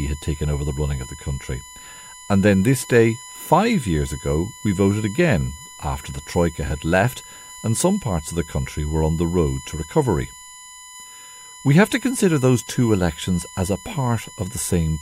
had taken over the running of the country. And then this day, five years ago, we voted again after the Troika had left and some parts of the country were on the road to recovery. We have to consider those two elections as a part of the same